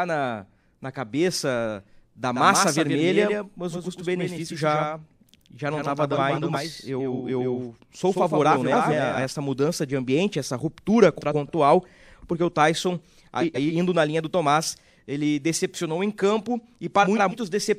na, na cabeça da massa vermelha, mas o custo-benefício já já não estava dando mais. Eu, eu sou favorável né, a essa mudança de ambiente, essa ruptura contratual, porque o Tyson, aí indo na linha do Tomás, ele decepcionou em campo e para muitos decepcionou